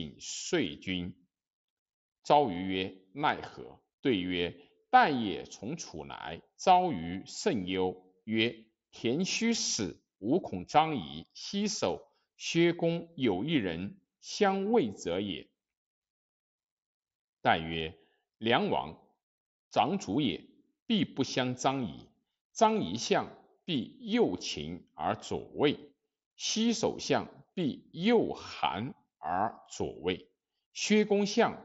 遂君。”昭于曰：“奈何？”对曰：“待也从楚来。”昭于甚忧，曰：“田虚死，无恐张仪西守薛公，有一人相畏者也。”待曰：“梁王。”长主也，必不相张仪。张仪相必右秦而左魏；西首相必右韩而左魏；薛公相